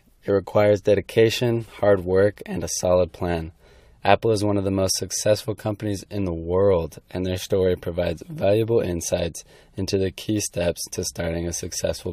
It requires dedication, hard work, and a solid plan. Apple is one of the most successful companies in the world, and their story provides valuable insights into the key steps to starting a successful